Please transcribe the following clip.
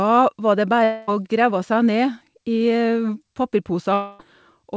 da var det bare å grave seg ned i papirposene